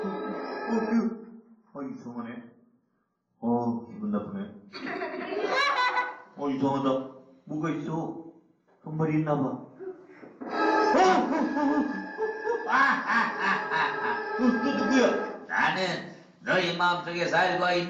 어, 어, 이상하네. 어, 기분 나쁘네. 어, 이상하다. 뭐가 있어? 정말 있나 봐. 너, 너 누구야? 나는 너희 마음속에 살고